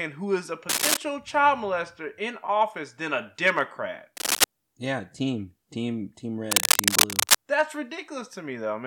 who is a potential child molester in office than a Democrat. Yeah, team, team, team red, team blue. That's ridiculous to me, though,